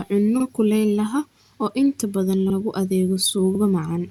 cunno-cunno kulaylaha oo inta badan lagu adeego suugo macaan.